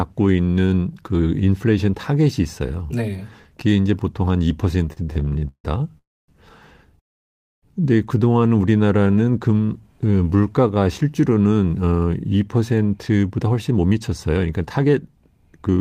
갖고 있는 그 인플레이션 타겟이 있어요. 네. 그게 이제 보통 한 2% 됩니다. 근데 그동안 우리나라는 금그 물가가 실제로는 어 2%보다 훨씬 못 미쳤어요. 그러니까 타겟